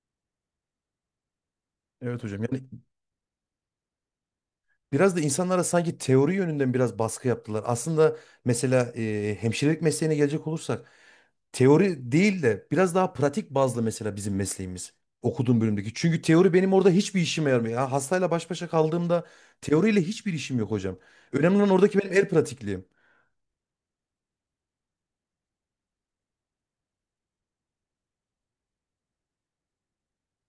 Evet hocam yani biraz da insanlara sanki teori yönünden biraz baskı yaptılar. Aslında mesela e, hemşirelik mesleğine gelecek olursak teori değil de biraz daha pratik bazlı mesela bizim mesleğimiz. Okuduğum bölümdeki. Çünkü teori benim orada hiçbir işime yaramıyor. Ya hastayla baş başa kaldığımda teoriyle hiçbir işim yok hocam. Önemli olan oradaki benim el pratikliğim.